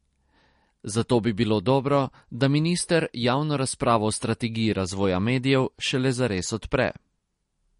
Zato bi bilo dobro, da minister javno razpravo o strategiji razvoja medijev šele zares odpre.